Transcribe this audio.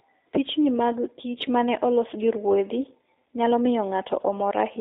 Pichni mag kich ma ne olos gi ruedhi, nyalo miyo ng'ato omor